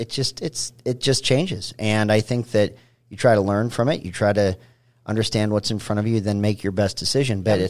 it just it's it just changes and i think that you try to learn from it you try to understand what's in front of you then make your best decision but at